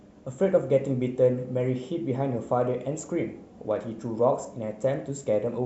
afraid of getting bitten Mary hid behind her father and scream while he threw rocks in an attempt to scare them